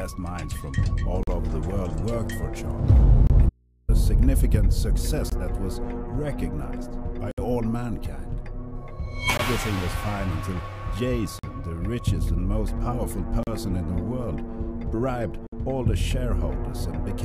best minds from all over the world worked for Charlie. a significant success that was recognized by all mankind. Everything was fine until Jason, the richest and most powerful person in the world, bribed all the shareholders and became